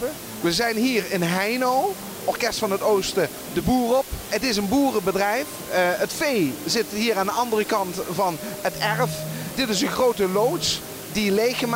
We zijn hier in Heino, Orkest van het Oosten, de boer op. Het is een boerenbedrijf. Eh, het vee zit hier aan de andere kant van het erf. Dit is een grote loods die leeggemaakt